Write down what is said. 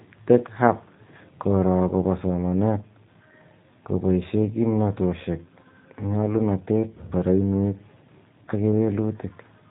EdTech Hub koro akobo somanet koboishe kimnatoshek, nyalunatet, barainwek ak kewelutik